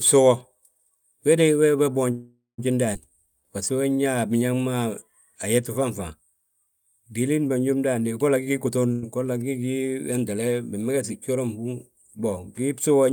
bsu bo, we de, we boonji ndaani. Basgo we nñaa biñaŋ ma ayet fanfaŋ, wilin ma ñób ndaani, golla gí gii gutun, golla gí gii wéntele, bimegesi gjooraŋ gbúŋ, Bow bii bsu bo,